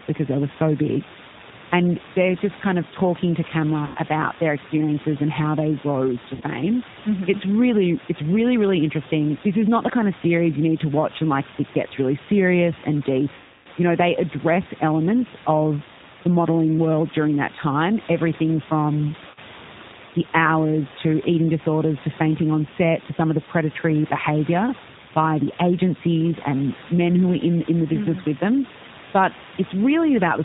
because they were so big. And they're just kind of talking to camera about their experiences and how they rose to fame. Mm-hmm. It's really, it's really, really interesting. This is not the kind of series you need to watch and like it gets really serious and deep you know, they address elements of the modeling world during that time, everything from the hours to eating disorders to fainting on set to some of the predatory behavior by the agencies and men who were in, in the business mm. with them. But it's really about the